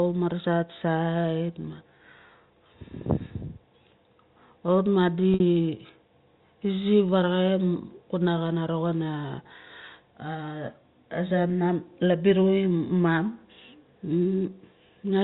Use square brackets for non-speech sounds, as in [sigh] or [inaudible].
marazart sait maa kawit madi izi varaxai kuna kana roxin a [hesitation] azaan la biruim mum